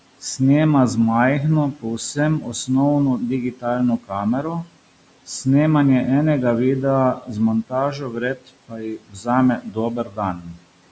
Snema z majhno, povsem osnovno digitalno kamero, snemanje enega videa z montažo vred pa ji vzame dober dan.